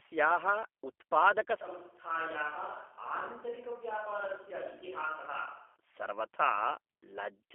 अस्याः उत्पादकसंस्थायाः आन्तरिकव्यापारस्य इतिहासः सर्वथा